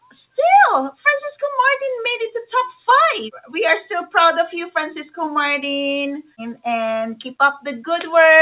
still, Francisco we are still proud of you, Francisco Martin. And, and keep up the good work.